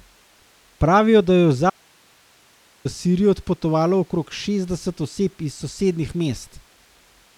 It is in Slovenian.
Pravijo, da je v zadnjih v Sirijo odpotovalo okrog šestdeset oseb iz sosednjih mest.